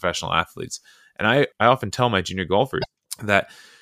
professional athletes. And I, I often tell my junior golfers that